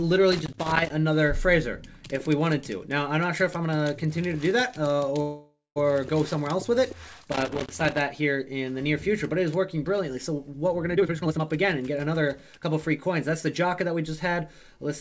literally just buy another Fraser if we wanted to. Now, I'm not sure if I'm going to continue to do that uh, or go somewhere else with it, but we'll decide that here in the near future. But it is working brilliantly. So what we're going to do is we're just going to list them up again and get another couple free coins. That's the Xhaka that we just had listed